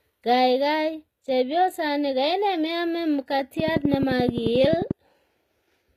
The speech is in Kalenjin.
Gaigai, chepyosani kaine meame mkatiat nemakiil?